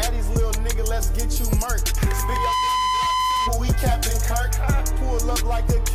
Addy's little nigga, let's get you murk. Spit your daddy block too, who we Captain Kirk. Pull up like a